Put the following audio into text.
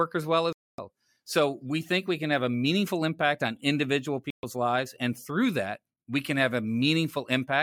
workers well as well. So we think we can have a meaningful impact on individual people's lives. And through that, we can have a meaningful impact